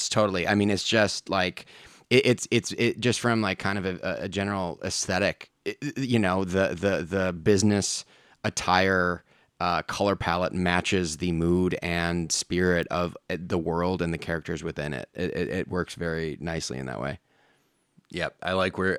totally. I mean, it's just like it, it's it's it just from like kind of a, a general aesthetic. It, you know, the the the business attire uh, color palette matches the mood and spirit of eh, the world and the characters within it. It, it. it, works very nicely in that way. Yep, I like where